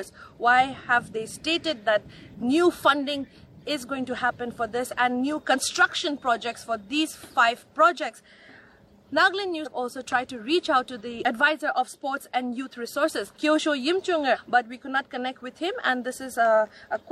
Why have they stated that new funding is going to happen for this and new construction projects for these five projects? Nagaland News also tried to reach out to the advisor of sports and youth resources, Keoshu Yimchunger, but we could not connect with him and this is a, a